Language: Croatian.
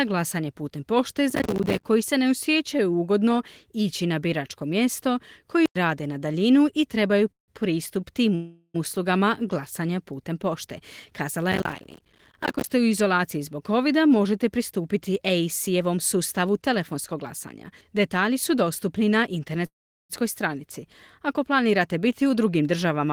glasanje putem pošte za ljude koji se ne osjećaju ugodno ići na biračko mjesto, koji rade na daljinu i trebaju pristup tim uslugama glasanja putem pošte, kazala je Lajli. Ako ste u izolaciji zbog covid možete pristupiti AC-evom sustavu telefonskog glasanja. Detalji su dostupni na internetskoj stranici. Ako planirate biti u drugim državama